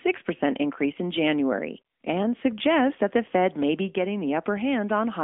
0.6% increase in January, and suggests that the Fed may be getting the upper hand on high